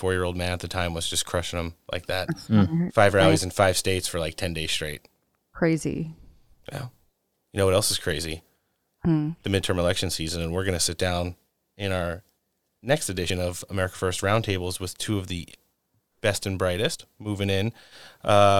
year old man at the time was just crushing them like that. Mm. Five rallies in five states for like 10 days straight. Crazy. Yeah. You know what else is crazy? Hmm. The midterm election season, and we're going to sit down in our next edition of America First Roundtables with two of the best and brightest moving in, uh,